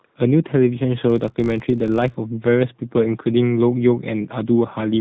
a new television show documented the lives of various people including Loke Yew and Abdul Halim